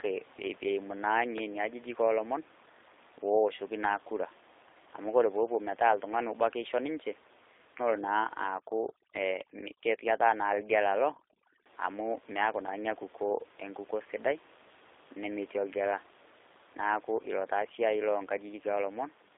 eimu naa nena ajijik o ilomon pee eoshoki naa ekura, amu kore pee epuo metaa oltung'ani obo etaa keisho ninche nelo naa aaku ke ti naa lgela au meaku naa ina kukuo enkukuo sidai nemetii olgela, neaku ilo taa osiai loo nkajijik o ilomon,